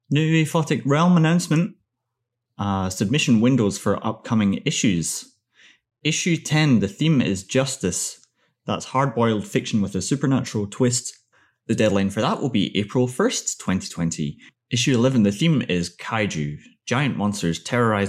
New Aphotic Realm announcement. Uh, submission windows for upcoming issues. Issue 10, the theme is justice. That's hard boiled fiction with a supernatural twist. The deadline for that will be April 1st, 2020. Issue 11, the theme is kaiju, giant monsters terrorizing